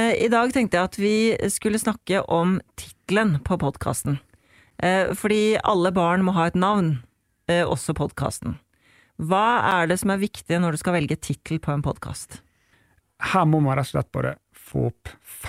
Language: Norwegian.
I dag tenkte jeg at vi skulle snakke om tittelen på podkasten. Eh, fordi alle barn må ha et navn, eh, også podkasten. Hva er det som er viktig når du skal velge tittel på en podkast? her må man rett og slett bare få opp